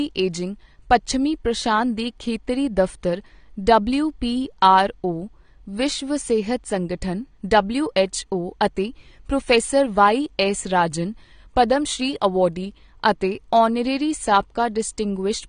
ageing, ਪੱਛਮੀ ਪ੍ਰਸ਼ਾਂਤ ਦੇ ਖੇਤਰੀ ਦਫਤਰ ਡਬਲਯੂਪੀਆਰਓ, ਵਿਸ਼ਵ ਸਿਹਤ ਸੰਗਠਨ ਡਬਲਯੂਐੱਚਓ ਅਤੇ professor Y S Rajan, Padma Shri awardee ਅਤੇ ਆਨਰੇਰੀ ਸਾਬਕਾ ਡਿਸਟਿੰਗੂਇਸ਼ਟ